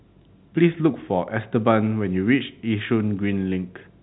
please look for Esteban when you reach Yishun Green Link